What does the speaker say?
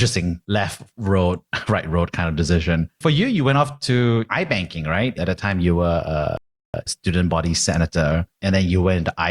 interesting left road, right road kind of decision. For you, you went off to iBanking, right? At the time, you were a student body senator, and then you went into